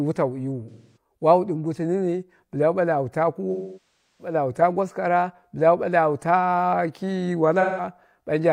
wutau yiwu bo goto nini bɨla wu ɓale au taa kabo ɓale awu ta gwaskwara, bɨla wu bale au taa ki walamaɓanje